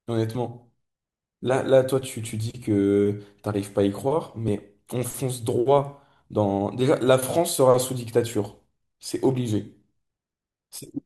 hein, honnêtement. Là, là, toi, tu, tu dis que t'arrives pas à y croire, mais on fonce droit dans... Déjà, la France sera sous dictature. C'est obligé. C'est